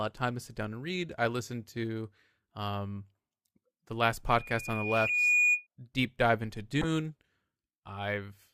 lot of time to sit down and read. I listened to um, the last podcast on the left's deep dive into Dune. I've